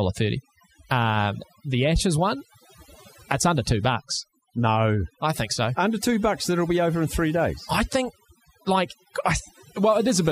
dollar thirty. Um, the Ashes one, it's under two bucks. No, I think so. Under two bucks, that'll be over in three days. I think, like, I th- well, it is a bit